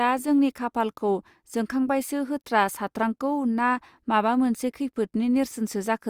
दा जोंनि खाफालखौ जोंखांबायसो होत्रा सात्रांगौ ना माबा मोनसे खैफोदनि नेर्सोनसो जाखो